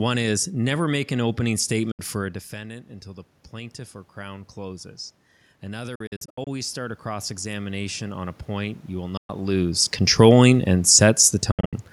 one is never make an opening statement for a defendant until the plaintiff or crown closes. Another is always start a cross examination on a point you will not lose, controlling and sets the tone.